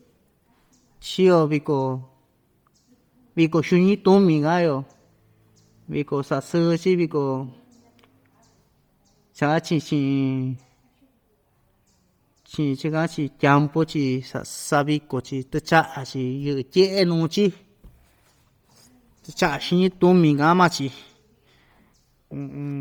chi‑yo viko viko xiñi tumi ka'an‑yo viko sa'a sɨɨ‑chi viko cha'an‑chi chi'in chi'in cha ka'an‑chi tyampu‑chi sa saviko‑chi tɨcha'a‑chi yɨ'ɨ tye'e nuu‑chi tɨcha'a xiñi tumi ka'an maa‑chi